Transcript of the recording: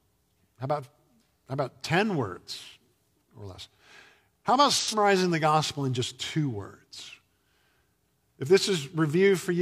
How about, how about 10 words or less? How about summarizing the gospel in just two words? If this is review for you,